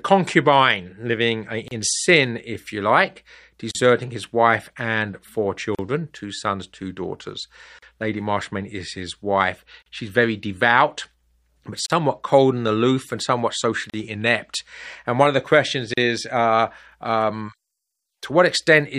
concubine, living uh, in sin, if you like, deserting his wife and four children, two sons, two daughters. Lady Marchmain is his wife. She's very devout, but somewhat cold and aloof and somewhat socially inept. And one of the questions is uh, um, to what extent is